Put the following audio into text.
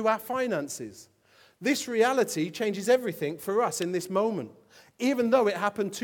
our finances. This reality changes everything for us in this moment, even though it happened